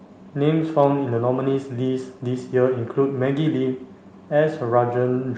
names found in the nominees list this year include Maggie Lim S Rajendran